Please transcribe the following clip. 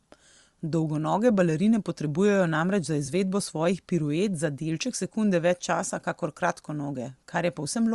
Dolgonoge balerine potrebujejo namreč za izvedbo svojih piruet za delček sekunde več časa kakor kratkonoge, kar je povsem